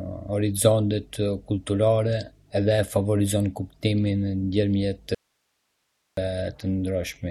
horizontet kulturore edhe favorizon kuptimin ndërmjet të ndryshme.